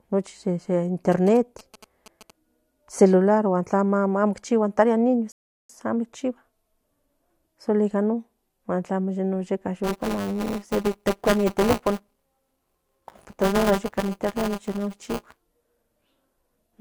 non in internet celular osino amo chigua in tarea in niños guan amo ican non yo incualan in niños se cuilia se computaro in teléfono